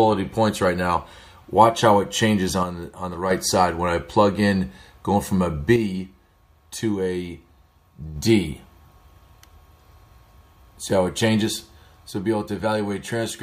quality points right now, Watch how it changes on the, on the right side when I plug in going from a B to a D. See how it changes? So be able to evaluate transcripts